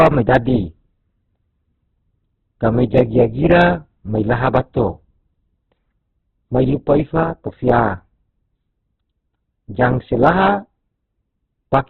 me dadi, kameja gia gira me laha bato mei lupa ifa kofia jang selaha pake